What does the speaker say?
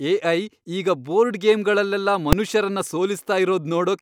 AI. ಈಗ board ಗೇಮ್ಗಳಲ್ಲೆಲ್ಲ ಮನುಷ್ಯರನ್ನ ಸೋಲಿಸ್ತಾ ಇರೋದ್ ನೋಡೋಕ್ಕೆ